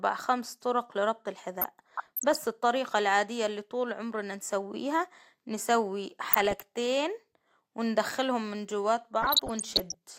خمس طرق لربط الحذاء، بس الطريقة العادية اللي طول عمرنا نسويها، نسوي حلقتين وندخلهم من جواة بعض ونشد،